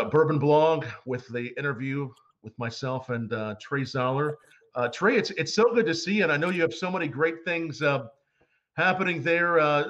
bourbon blog with the interview with myself and uh, Trey Zoeller. Uh, Trey, it's, it's so good to see you. And I know you have so many great things happening there.